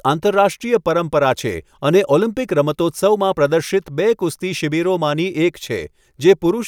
આંતરરાષ્ટ્રીય પરંપરા છે અને ઓલિમ્પિક રમતોત્સવમાં પ્રદર્શિત બે કુસ્તી શિબિરોમાંથી એક છે, જે પુરુષો